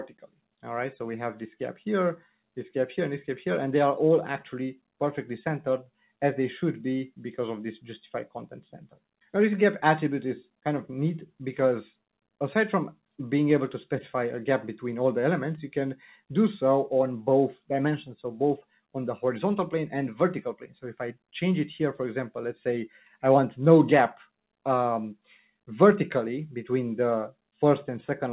vertically all right so we have this gap here this gap here and this gap here and they are all actually perfectly centered as they should be because of this justified content center. Now this gap attribute is kind of neat because aside from being able to specify a gap between all the elements, you can do so on both dimensions, so both on the horizontal plane and vertical plane. So if I change it here, for example, let's say I want no gap um, vertically between the first and second